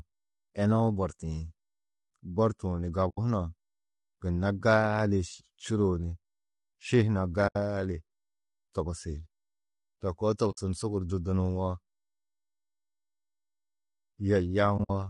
enou bortiĩ, bortuũ ni gabu hunã gunna gaali čuruu ni ši hunã gaali togusi. To koo togusu ni sugur du dunuwo nje yawo